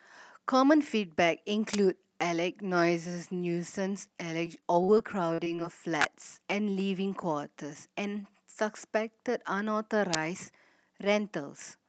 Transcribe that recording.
common feedback included alleged noises nuisance alleged overcrowding of flats and living quarters and suspected unauthorised rentals